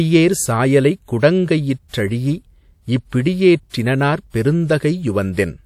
கொடியேர் சாயலைக் குடங்கையிற் றழீஇப் பிடியேற் றினனாற் பெருந்தகை யுவந்தென்